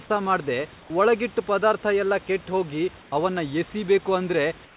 ಮಾಡ್ದೇ ಒಳಗಿಟ್ಟ್ ಪದಾರ್ಥ ಎಲ್ಲ ಕೆಟ್ಟ್ಹೋಗಿ ಅವನ್ನ ಎಸೀಬೇಕು ಅಂದ್ರೆ